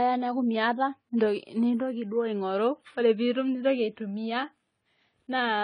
neeku miyata ore pee ilo aing'oru, ore pee itum neeku miyata,